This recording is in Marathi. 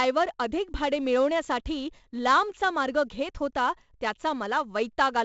ड्रायव्हर अधिक भाडे मिळवण्यासाठी लांबचा मार्ग घेत होता त्याचा मला वैताग